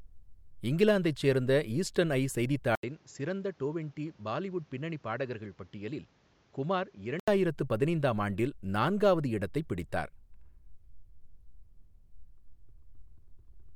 இங்கிலாந்தைச் சேர்ந்த Eastern Eye செய்தித்தாளின் "சிறந்த டோவென்டி பாலிவுட் பின்னணி பாடகர்கள்" பட்டியலில் குமார் இரண்டாயிரத்து பதினைந்தாம் ஆண்டில் நான்காவது இடத்தைப் பிடித்தார்.